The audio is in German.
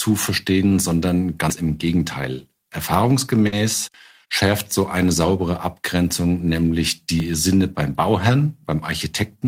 verstehen, sondern ganz im Gegenteil. Erfahrungsgemäß schärft so eine saubere Abgrenzung nämlich die Sinne beim Bauherrn, beim Architekten